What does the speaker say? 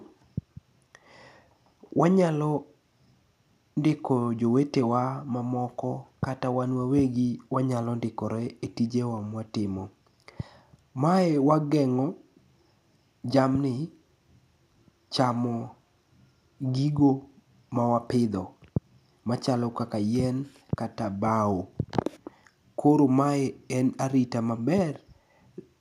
Wanyalo ndiko jowetewa mamoko kata wan wawegi wanyalo ndikore e tijewa ma watimo. Mae wageng'o jamni chamo gigo mawapidho. Machalo kaka yien kata bao. Koro mae en arita maber